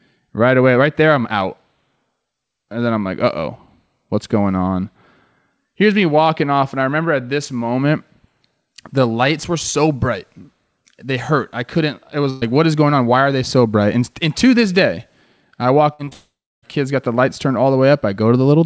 Right away, right there, I'm out. And then I'm like, uh oh, what's going on? Here's me walking off. And I remember at this moment, the lights were so bright they hurt i couldn't it was like what is going on why are they so bright and, and to this day i walk into kids got the lights turned all the way up i go to the little